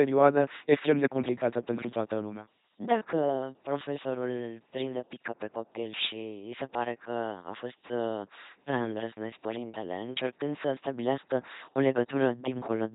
perioadă extrem de complicată pentru toată lumea. Dacă profesorul prinde pică pe copil și îi se pare că a fost uh, prea îndrăznesc părintele, încercând să stabilească o legătură dincolo